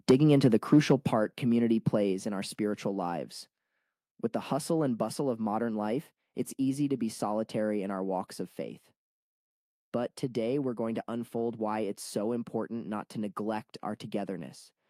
digging into the crucial part community plays in our spiritual lives. With the hustle and bustle of modern life, it's easy to be solitary in our walks of faith. But today we're going to unfold why it's so important not to neglect our togetherness,